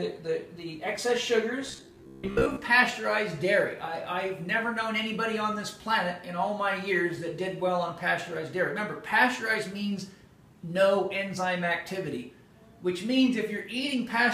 the, the, the excess sugars, remove pasteurized dairy. I, have never known anybody on this planet in all my years that did well on pasteurized dairy. Remember, pasteurized means no enzyme activity, which means if you're eating